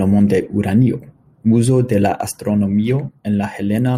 nomon de Uranio, muzo de la astronomio en la helena